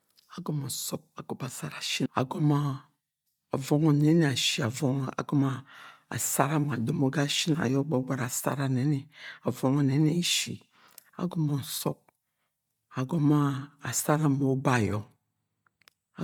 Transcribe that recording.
agomo nsob agomo asara shin agomo avongo neni ashi avongo agomo asara ma domo ga shin ayo gbogbori asara neni avongo neni eshi agomo nsob agomo asara ma uba ayo